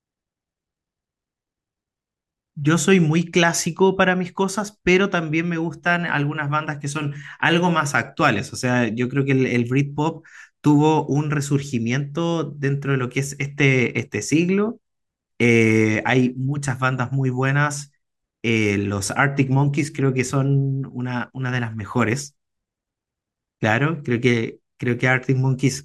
yo soy muy clásico para mis cosas, pero también me gustan algunas bandas que son algo más actuales. O sea, yo creo que el, el Britpop tuvo un resurgimiento dentro de lo que es este, este siglo Eh, hay muchas bandas muy buenas. Eh, los Arctic Monkeys creo que son una, una de las mejores, claro. Creo que, creo que Arctic Monkeys